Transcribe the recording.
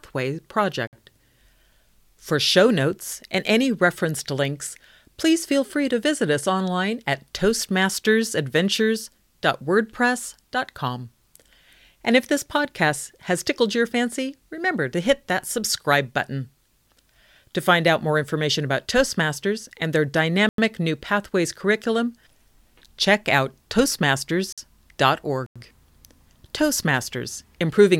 Pathway project. For show notes and any referenced links, please feel free to visit us online at toastmastersadventures.wordpress.com. And if this podcast has tickled your fancy, remember to hit that subscribe button. To find out more information about Toastmasters and their dynamic new Pathways curriculum, check out Toastmasters.org. Toastmasters, improving